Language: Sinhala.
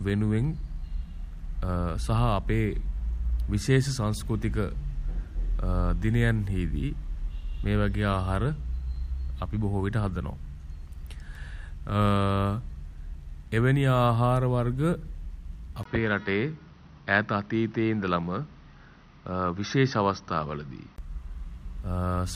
වෙනුවෙන් සහ අපේ විශේෂ සංස්කෘතික දිනයන්හිදී මේ වගේ ආහාර අපි බොහෝ විට හදනවා. එවැනි ආහාර වර්ග අපේ රටේ ඈත අතීතයේ ඉඳලම විශේෂ අවස්ථා වලදී